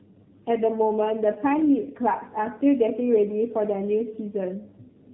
at the moment the Prime League clubs are still getting ready for their new season